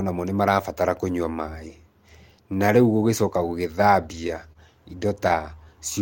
o namo nĩ marabatara kũnyua maaĩ, na rĩu gũgĩcoka gũgĩthambia indo ta ciugũ